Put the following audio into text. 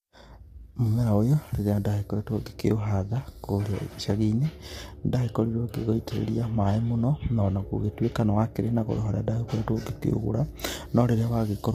Mũmera ũyũ rĩrĩa ndakoretwo gĩkĩũhanda kũrĩa icagĩ inĩ nĩdagĩkorĩrwo gĩgũitĩrĩrĩa maĩ mũno na ona kũgĩtũĩka nĩ wakĩrĩ na goro harĩa ndakoretwo gĩkĩũgũra no rĩrĩa wagĩkorwo